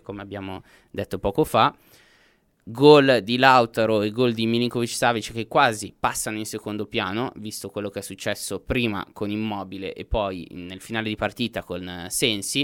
come abbiamo detto poco fa. Gol di Lautaro e gol di Milinkovic Savic che quasi passano in secondo piano, visto quello che è successo prima con Immobile e poi nel finale di partita con eh, Sensi.